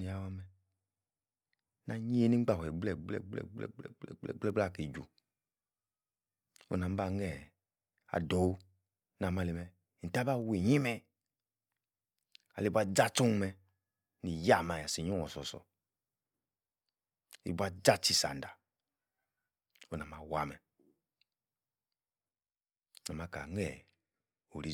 onu-nia wah meh na-niyi ni-ngafueh gbleh-gbleh-gbleh-gbleh-gbleh-gbleh aki-ju. onu-na-mah ba eeeeh. adoh nah-mah timeh. inttabawui-nyi meh. ali-bua za-tchua meh. ni-yah-meh asi-onyio osor-sor ibua za-tchi sandah onah-mah-wah-meh nah-mah ka eeeh